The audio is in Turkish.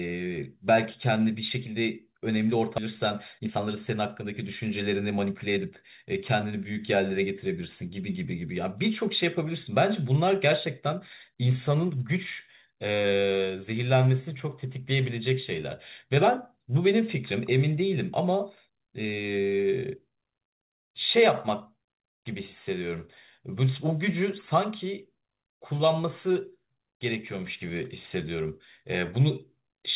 eee, belki kendi bir şekilde önemli ortamlara sokabilirsen insanları senin hakkındaki düşüncelerini manipüle edip e, kendini büyük yerlere getirebilirsin gibi gibi gibi. Ya birçok şey yapabilirsin. Bence bunlar gerçekten insanın güç eee, zehirlenmesini çok tetikleyebilecek şeyler. Ve ben bu benim fikrim emin değilim ama ee, şey yapmak gibi hissediyorum. Bu, o gücü sanki kullanması gerekiyormuş gibi hissediyorum. Ee, bunu